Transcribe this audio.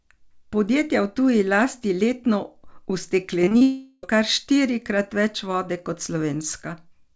Podjetja v tuji lasti letno ustekleničijo kar štirikrat več vode kot slovenska.